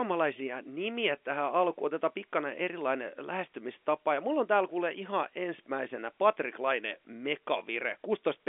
suomalaisia nimiä tähän alkuun. Otetaan pikkana erilainen lähestymistapa. Ja mulla on täällä kuule ihan ensimmäisenä Patrick Laine Mekavire. 16